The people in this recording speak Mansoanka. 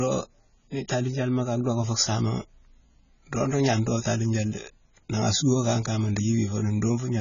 nroog, ni taalinjalema ka dhocka fuu saama, nroog ruu gna doo taalinjalema dé. Nangha asuuwé kan kama ndithi i wiifo ni: nduufugna